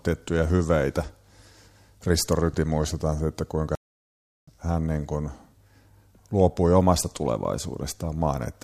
tiettyjä hyveitä. Risto Ryti muistetaan siitä, kuinka hän niin kuin luopui omasta tulevaisuudestaan maan